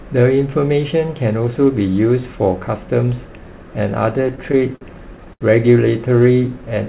their information can also be used for customs and other trade regulatory and